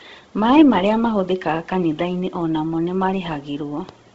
Maaĩ marĩa mahũthĩkaga kanitha-inĩ o namo nĩmarĩhagĩrwo